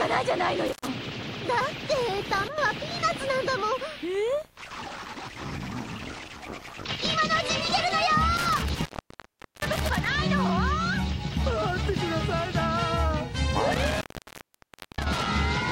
かないじゃないのよて玉はピーナッツなんだもんえ今のうち逃げるないの